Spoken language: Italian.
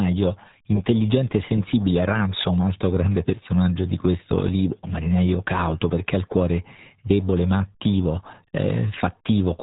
intelligente e sensibile, Ramsom, altro grande personaggio di questo libro, un marinaio cauto perché ha il cuore debole ma attivo, eh, fattivo,